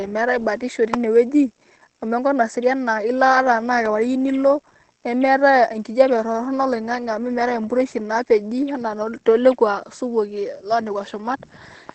meetae batisho teine wueji amu Enkop Naserian naa ilo ata tenaa kewarie iyieu Nilo nemeetae enkijiape torronok oloing'ang'e amu meetae empuruoshi eji enaa toolekua supuki loo nekwa shumat